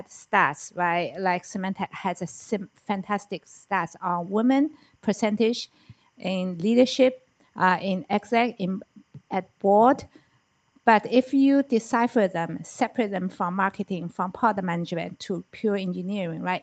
stats, right, like Symantec has a fantastic stats on women percentage in leadership, uh, in exec, in, at board. But if you decipher them, separate them from marketing, from product management to pure engineering, right,